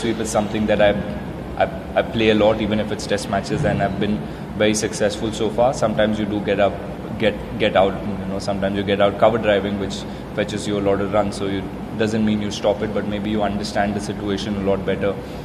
sweep is something that i I, I play a lot, even if it's test matches, and I've been very successful so far. Sometimes you do get up, get get out. You know, sometimes you get out cover driving, which fetches you a lot of runs. So you doesn't mean you stop it, but maybe you understand the situation a lot better.